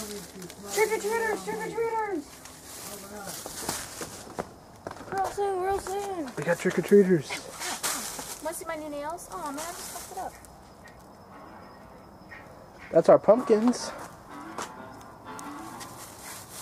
Trick or treaters! Trick or treaters! Real soon, real soon. We got trick or treaters. Want to see my new nails? Oh man, I just fucked it up. That's our pumpkins.